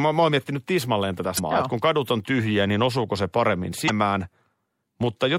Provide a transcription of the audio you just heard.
mä, mä oon miettinyt tismalleen tätä samaa. Että kun kadut on tyhjiä, niin osuuko se paremmin silmään? Mutta